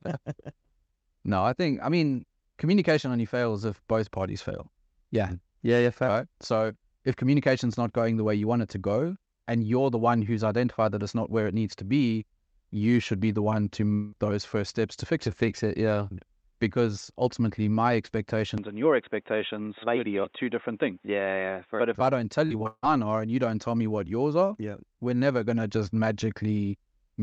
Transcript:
no, I think, I mean, communication only fails if both parties fail. Yeah. Yeah, yeah, fair. Right? So if communication's not going the way you want it to go, and you're the one who's identified that it's not where it needs to be, you should be the one to make those first steps to fix it. Fix it, yeah because ultimately my expectations and your expectations maybe are two different things. Yeah, yeah. But if I don't tell you what mine are and you don't tell me what yours are, yeah, we're never gonna just magically